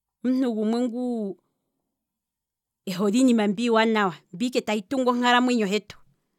omuntu gumwe ngu ehole iinima iiwanawa mbi ike tayi tungu onkalamwenyo hetu